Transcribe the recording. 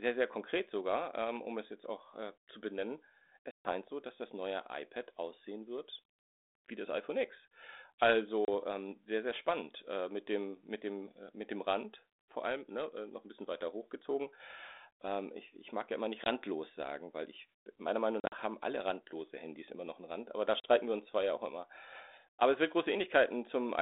sehr konkret sogar, ähm, um es jetzt auch äh, zu benennen. Es scheint so, dass das neue iPad aussehen wird wie das iPhone X. Also ähm, sehr, sehr spannend äh, mit, dem, mit, dem, äh, mit dem Rand vor allem, ne, äh, noch ein bisschen weiter hochgezogen. Ähm, ich, ich mag ja immer nicht randlos sagen, weil ich, meiner Meinung nach, haben alle randlose Handys immer noch einen Rand, aber da streiten wir uns zwar ja auch immer. Aber es wird große Ähnlichkeiten zum